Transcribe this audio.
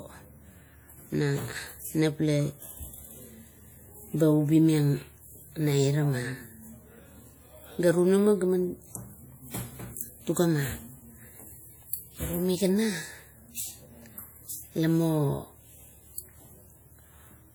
nanaep ba ubimang mairapa. Ga runama ga rugama pairomigana lamo